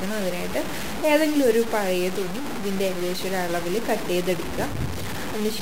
എടുക്കണം അതിനായിട്ട് ഏതെങ്കിലും ഒരു പഴയ തുണി ഇതിൻ്റെ ഏകദേശം ഒരു അളവിൽ കട്ട് ചെയ്തെടുക്കുക അതിനുശേഷം